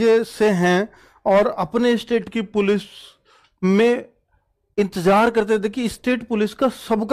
से हैं और अपने स्टेट की पुलिस में इंतजार करते देखिए स्टेट पुलिस का सबका